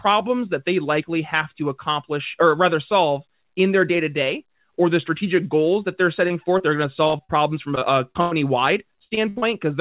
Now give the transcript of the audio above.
problems that they likely have to accomplish or rather solve in their day to day or the strategic goals that they're setting forth they're going to solve problems from a, a company wide standpoint because